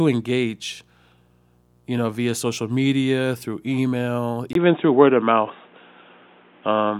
who engage, you know, via social media, through email, even through word of mouth. Um,